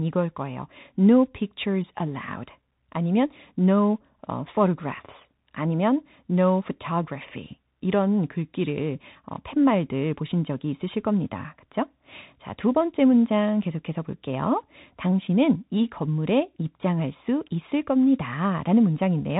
이걸 거예요. No pictures allowed. 아니면 no 어, photographs. 아니면 no photography. 이런 글귀를 어, 팻말들 보신 적이 있으실 겁니다. 그쵸? 자, 두 번째 문장 계속해서 볼게요. 당신은 이 건물에 입장할 수 있을 겁니다. 라는 문장인데요.